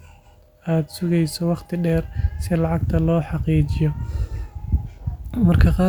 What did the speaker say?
aad sugeyso waqti dheer si lacagta loo xaqiijiyo. Mararka